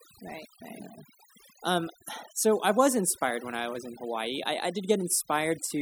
Right, right. Yeah. Um, so I was inspired when I was in Hawaii. I, I did get inspired to